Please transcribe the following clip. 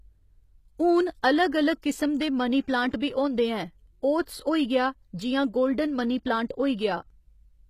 हून अलग अलग किस्म दे मनी प्लांट बी होंदे ऐं ओथ्स होई गेआ जि'यां गोल्डन मनी प्लांट होई गेआ